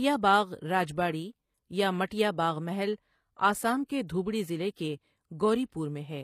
باغ راجباڑی یا مٹیا باغ محل آسام کے دھوبڑی ضلع کے گوری پور میں ہے۔